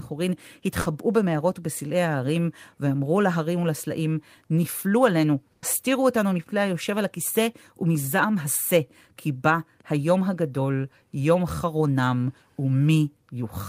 חורין התחבאו במערות ובסלעי ההרים, ואמרו להרים ולסלעים, נפלו עלינו, והסתירו אותנו מפני היושב על הכיסא, ומזעם השה, כי בא היום הגדול, יום חרונם, ומי יוכל